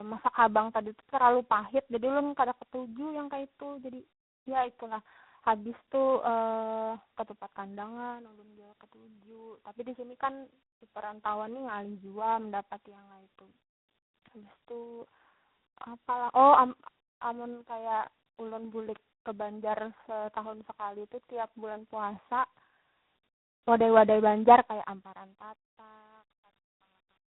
masak habang tadi tu terlalu pahit jadi ulun kada ketuju yang kaitu jadi, ya itu lah. Habis tu katupat kandangan ulun jua ketuju tapi disini kan diperantauan ni ngalih jua mendapati yang kaitu. Habis tu apa lah amun kaya ulun bulik ke banjar setahun sekali tu tiap bulan puasa wadai- wadai banjar kaya amparan tatak, sarimuka